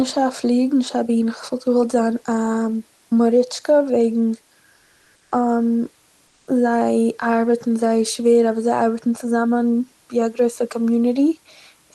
נישט א פליג, נישט א בין, איך וואלט געוואלט זיין א מוריטשקע וועגן זיי ארבעטן זייער שווער אבער זיי ארבעטן צוזאמען קאמיוניטי,